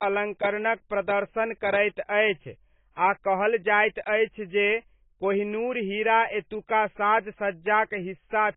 अलङ्करणक प्रदर्शन करैत अछि आ कहल जाइत अछि जे कोहिनूर हीरा एतुका साज सज्जाक हिस्सा